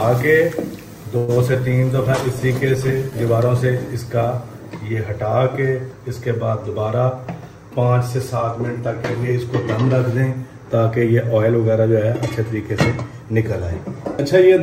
के दो से तीन दफ़ा इस तरीके से दीवारों से इसका ये हटा के इसके बाद दोबारा पाँच से सात मिनट तक के लिए इसको दम रख दें ताकि ये ऑयल वगैरह जो है अच्छे तरीके से निकल आए अच्छा ये